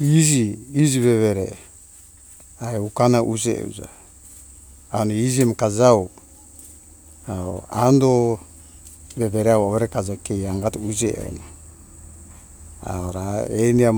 iji- iji vevere ai ukana ujeuja. Ami iji ami kajau awo ando vevere awo overeka ja ue awo eona. Eni